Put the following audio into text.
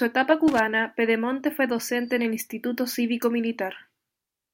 etapa cubana, Pedemonte fue docente en el Instituto Cívico Militar.